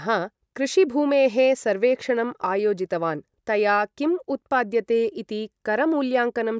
कृषिभूमेः सर्वेक्षणम् आयोजितवान्, तया किम् उत्पाद्यते इति करमूल्याङ्कनं